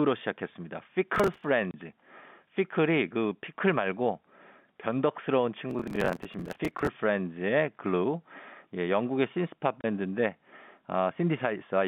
시작했습니다. 피클 프렌즈 피클이 그 피클 말고 변덕스러운 친구들이라는 뜻입니다. 피클 프렌즈의 글루 예, 영국의 신스팝 밴드인데 아, 신디사이저를